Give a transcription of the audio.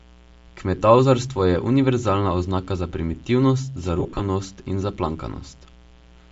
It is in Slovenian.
Kmetavzarstvo je univerzalna oznaka za primitivnost, zarukanost in zaplankanost.